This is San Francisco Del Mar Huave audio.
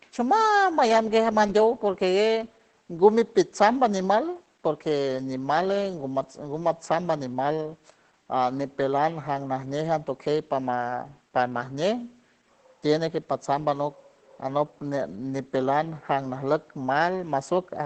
shumbambay gueangueyje meandoy porque eyej gumi pitsam animales porque animales gumatsam banimal am nipeland jajnaniel atokey pamajñe tiene que patsam anot anot nipeland jajnalow mal masoc